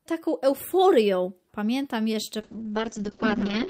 taką euforią, pamiętam jeszcze bardzo dokładnie, mhm.